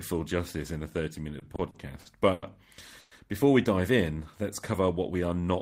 full justice in a 30 minute podcast. But before we dive in, let's cover what we are not